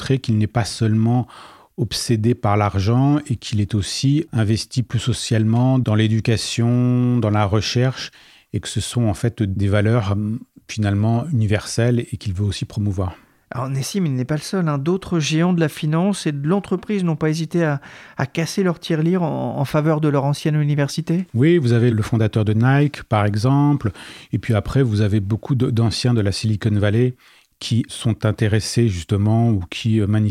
qu'il n'est pas seulement obsédé par l'argent et qu'il est aussi investi plus socialement dans l'éducation, dans la recherche, et que ce sont en fait des valeurs hum, finalement universel et qu'il veut aussi promouvoir. Alors Nessim, il n'est pas le seul. Hein. D'autres géants de la finance et de l'entreprise n'ont pas hésité à, casser leur tirelire en, en, faveur de leur ancienne université. Oui, vous avez le fondateur de Nike, par exemple. Et puis après, vous avez beaucoup d'anciens de la Silicon Valley qui sont intéressés justement ou qui euh,